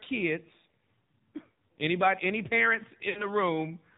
kids Anybody, any parents in the room